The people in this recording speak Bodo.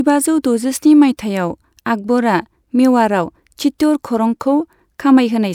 जिबाजौ द'जिस्नि मायथाइयाव आकबरा मेवाड़आव चित्तौड़ खरंखौ खामायहोनायसै।